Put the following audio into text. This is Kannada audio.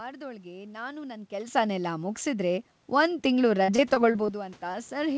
ವಾರದೊಳ್ಗೆ ನಾನು ನನ್ ಕೆಲ್ಸನೆಲ್ಲ ಮುಗ್ಸಿದ್ರೆ ಒಂದ್ ತಿಂಗ್ಳು ರಜೆ ತಗೋಳ್ಬೋದು ಅಂತ ಸರ್ ಹೇಳಿದ್ರು!